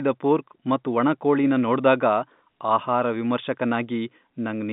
pork ಮತ್ ಒಣ ಕೋಳಿನ ನೋಡ್ದಾಗ ಆಹಾರ ವಿಮರ್ಶಕನಾಗಿ, ನಂಗ್